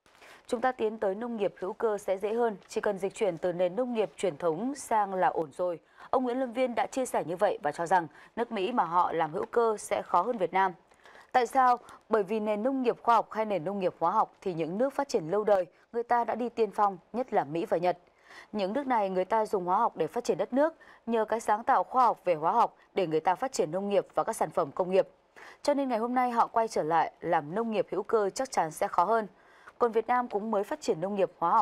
Chúng ta tiến tới nông nghiệp hữu cơ sẽ dễ hơn, chỉ cần dịch chuyển từ nền nông nghiệp truyền thống sang là ổn rồi. Ông Nguyễn Lâm Viên đã chia sẻ như vậy và cho rằng nước Mỹ mà họ làm hữu cơ sẽ khó hơn Việt Nam. Tại sao? Bởi vì nền nông nghiệp khoa học hay nền nông nghiệp hóa học thì những nước phát triển lâu đời, người ta đã đi tiên phong, nhất là Mỹ và Nhật. Những nước này người ta dùng hóa học để phát triển đất nước, nhờ cái sáng tạo khoa học về hóa học để người ta phát triển nông nghiệp và các sản phẩm công nghiệp. Cho nên ngày hôm nay họ quay trở lại làm nông nghiệp hữu cơ chắc chắn sẽ khó hơn. Còn Việt Nam cũng mới phát triển nông nghiệp hóa học